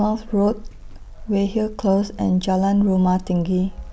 Road Weyhill Close and Jalan Rumah Tinggi